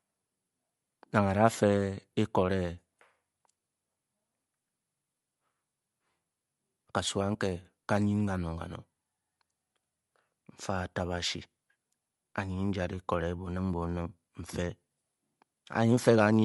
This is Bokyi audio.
nag oru fe ekule kasui anke kayen kanong kanong nfa atabashi anye ngad ekule nfe a-yen nfe kayen